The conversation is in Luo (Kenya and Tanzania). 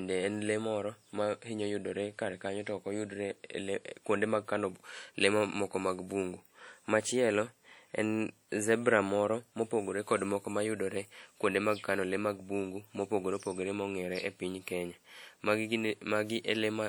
en lee moro mahinyo yudore kar kanyo to ok oyudre kwonde mag kano lee mamoko mag bungu. Machielo en zebra moro mopogore kod moko mayudore kwonde mag kano lee mag bungu mopogore opogore mong'ere e piny Kenya. Magi e lee